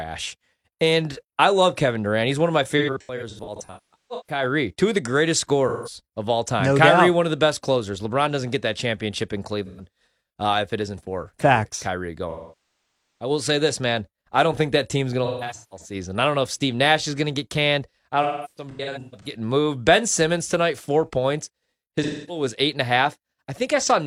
trash. And I love Kevin Durant. He's one of my favorite players of all time. I love Kyrie, two of the greatest scorers of all time. No Kyrie, doubt. one of the best closers. LeBron doesn't get that championship in Cleveland uh, if it isn't for facts. Kyrie going will say this, man. I don't think that team's going to last all season. I don't know if Steve Nash is going to get canned. I don't know if somebody ends up getting moved. Ben Simmons tonight, four points. His was eight and a half. I think I saw